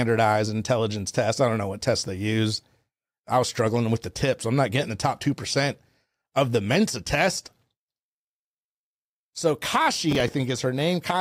standardized intelligence test. I don't know what test they use. I was struggling with the tips. I'm not getting the top 2% of the Mensa test. So Kashi, I think is her name. Kashi,